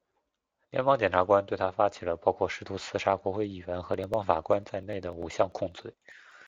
联邦检察官对他发起了包括试图刺杀国会议员和联邦法官在内的五项控罪。